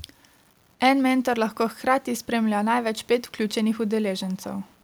En mentor lahko hkrati spremlja največ pet vključenih udeležencev.